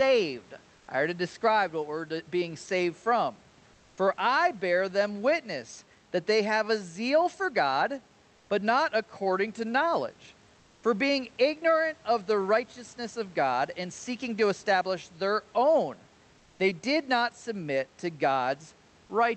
saved. I already described what we're being saved from. For I bear them witness that they have a zeal for God, but not according to knowledge. For being ignorant of the righteousness of God and seeking to establish their own, they did not submit to God's